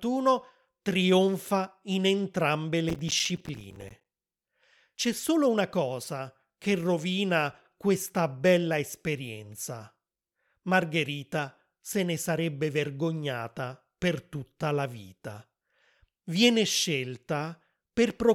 trionfa in entrambe le discipline. C'è solo una cosa che rovina questa bella esperienza. Margherita se ne sarebbe vergognata per tutta la vita. Viene scelta per